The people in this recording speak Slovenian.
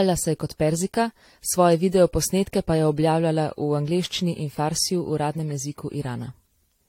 se je kot Perzijka, svoje videoposnetke pa je objavljala v angleščini in farsiju, uradnem jeziku Irana.